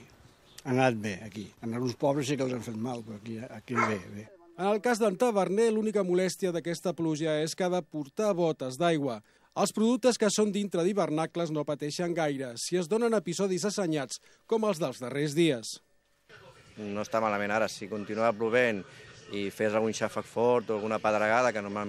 Ha anat bé, aquí. En alguns pobres sí que els han fet mal, però aquí, aquí bé, bé. En el cas d'en Taverner, l'única molèstia d'aquesta pluja és que ha de portar botes d'aigua. Els productes que són dintre d'hivernacles no pateixen gaire si es donen episodis assenyats, com els dels darrers dies. No està malament ara, si continua plovent i fes algun xàfec fort o alguna pedregada, que normalment